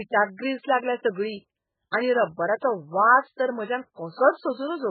सीटाक grease लागल्या सगळी, आनी रब्बराचो वास तर म्हज्यान कसोच सोंसूं नजो.